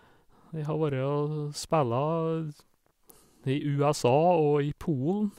Jeg har vorre og spella s i USA og i Polen.